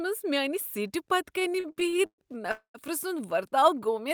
منٛز میانہ سیٖٹہ پتہٕ کنہ بہتھ نفرٕ سُنٛد ورتاو گوٚو مےٚ